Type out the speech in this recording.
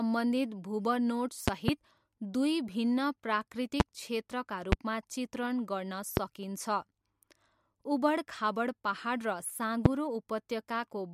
सम्बन्धित भूबनोटसहित दुई भिन्न प्राकृतिक क्षेत्रका रूपमा चित्रण गर्न सकिन्छ, उबडखाबड पाहाड र साँघुरो उपत्यकाको